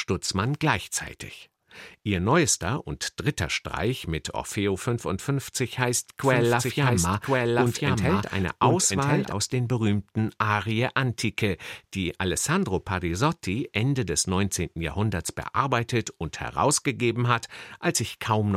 Stutzmann gleichzeitig. Ihr neuester und dritter Streich mit Orfeo 55 heißt Quella Fiamma und enthält eine Auswahl aus den berühmten Arie Antike, die Alessandro Parisotti Ende des 19. Jahrhunderts bearbeitet und herausgegeben hat, als sich kaum